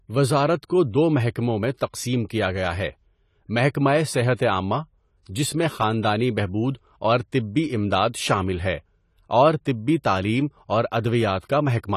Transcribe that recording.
وزارت کو دو محکموں میں تقسیم کیا گیا ہے محکمہ صحت عامہ، جس میں خاندانی بہبود اور طبی امداد شامل ہے، اور طبی تعلیم اور ادویات کا محکمہ.